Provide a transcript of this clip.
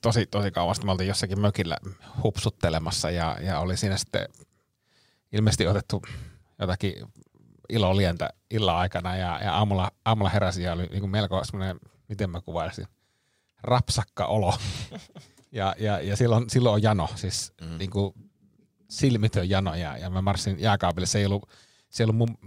tosi, tosi kauasta. Me oltiin jossakin mökillä hupsuttelemassa ja, ja oli siinä sitten ilmeisesti otettu jotakin ilolientä illan aikana ja, ja aamulla, aamulla heräsin ja oli niin kuin melko semmoinen, miten mä kuvailisin, rapsakka olo. ja, ja, ja silloin, silloin on jano, siis mm. niin kuin silmitön jano ja, ja mä marssin jääkaapille, se ei ollut, se ei ollut mun,